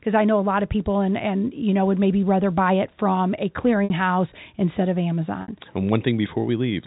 because I know a lot of people and and you know would maybe rather buy it from a clearinghouse instead of Amazon. And one thing before we leave,